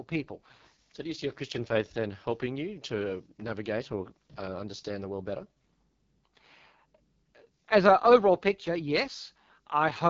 people. So, do you see your Christian faith then helping you to navigate or uh, understand the world better? As an overall picture, yes. I hope